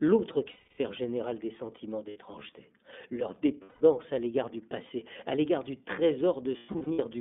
L'autre caractère général des sentiments d'étrangeté, leur dépendance à l'égard du passé, à l'égard du trésor de souvenirs du